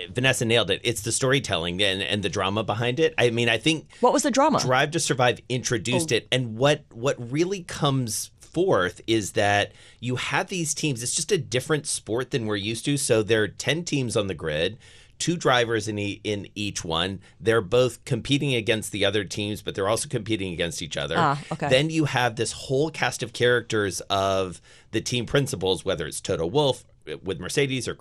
Vanessa nailed it. It's the storytelling and, and the drama behind it. I mean, I think what was the drama? Drive to Survive introduced oh. it, and what what really comes forth is that you have these teams. It's just a different sport than we're used to. So there are ten teams on the grid. Two drivers in, e- in each one. They're both competing against the other teams, but they're also competing against each other. Ah, okay. Then you have this whole cast of characters of the team principals, whether it's Toto Wolff with Mercedes or